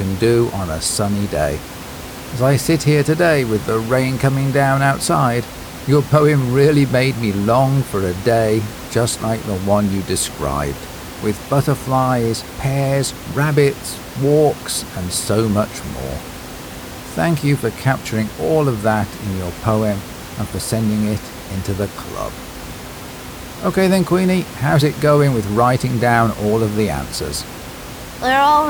can do on a sunny day. As I sit here today with the rain coming down outside, your poem really made me long for a day just like the one you described, with butterflies, pears, rabbits, walks, and so much more. Thank you for capturing all of that in your poem and for sending it into the club. Okay then, Queenie, how's it going with writing down all of the answers? They're all